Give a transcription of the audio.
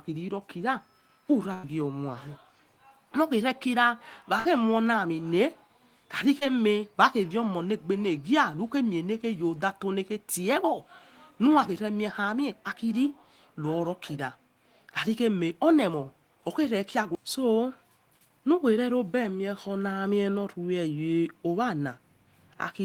niokira umgho khua min. nwghe nekira waghe, khuo la ' a min ley khare eme waghe phoiomo legbe aigai lughe mai ekeghe yo odato leghe tiewo a' anine akhia no vokira khaoi eme orlenion lughe rezoyel mel uaniie to wruere yo owa na akhin